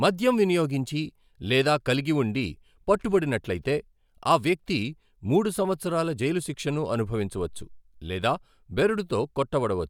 మద్యం వినియోగించి లేదా కలిగి ఉండి పట్టుబడినట్లైతే, ఆ వ్యక్తి మూడు సంవత్సరాల జైలు శిక్షను అనుభవించవచ్చు లేదా బెరడుతో కొట్టబడవచ్చు.